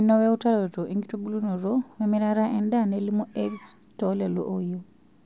weutaroto enkitubulunoto wemirata endaa nelimu AIVS too lelo oyieu.